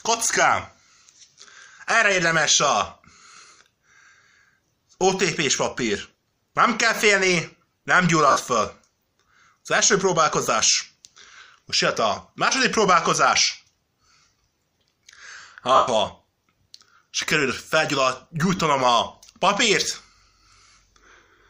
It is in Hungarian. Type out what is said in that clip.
kockám, erre érdemes a OTP-s papír. Nem kell félni, nem gyullad föl. Az első próbálkozás, most jött a második próbálkozás. Hát ha sikerül felgyújtanom a Papírt?